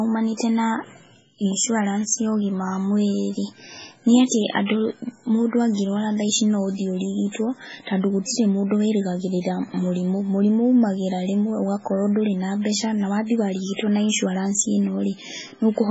moumanĩte na insurance ya ũgima wa mwĩrĩ nĩ atĩ andũ mũndũ angĩrũara thaa ici no ũthiĩ ũrigitwo tondũ gũtirĩ mũndũ wĩrĩgagĩrĩra mũrimũ. Mũrimũ umagĩra rĩmwe ũgakorwo ndũrĩ na mbeca na wathiĩ warigitwo na insurance ĩno rĩ, nĩ